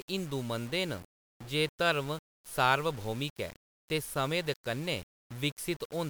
हिंदू मनदे न जे धर्म सार्वभौमिक ऐ ते समें दे कन्नै विकसत होंदा